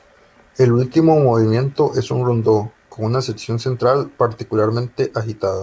El último movimiento es un rondó con una sección central particularmente agitada.